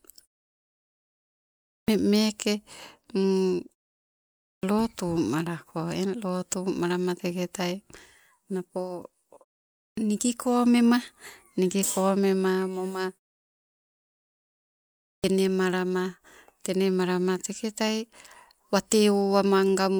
meeke lotu malako eng, lotu malama teketai napo nigiko mema, nigiko mema moma. Tenemalama, tenmalama teketai watee owama ngang